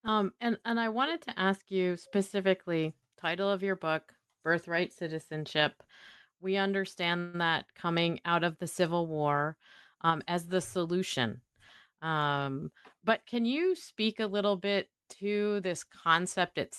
Um, and and I wanted to ask you specifically, title of your book, Birthright Citizenship. We understand that coming out of the Civil War um, as the solution. Um, but can you speak a little bit to this concept